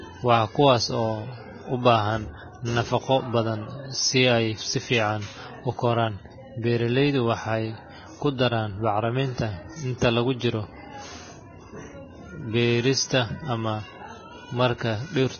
kuwaas oo u baahan nafaqo badan si ay si fiican u koraan. Beeraleydu waxay ku daraan bacriminta inta lagu guda jiro beerista ama markay dhirtu